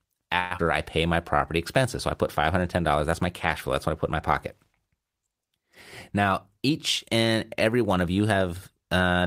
after I pay my property expenses. So I put $510. That's my cash flow. That's what I put in my pocket. Now, each and every one of you have uh,